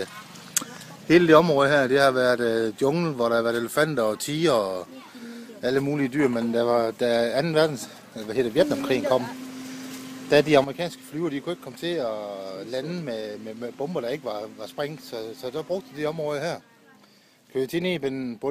hele det område her, det har været øh, jungle, hvor der har været elefanter og tiger og alle mulige dyr, men der var, da 2. verdens, øh, hvad hedder Vietnamkrigen kom, da de amerikanske flyver, de kunne ikke komme til at lande med, med, med bomber, der ikke var, var sprængt, så, så der brugte de det område her. Køretineben,